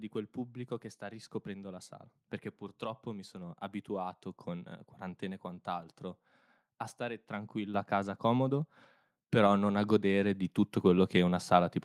di quel pubblico che sta riscoprendo la sala, perché purtroppo mi sono abituato con eh, quarantene e quant'altro a stare tranquillo a casa comodo, però non a godere di tutto quello che una sala ti può